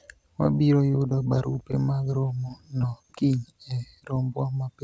wabiro yudo barupe mag romo no kiny e rombwa ma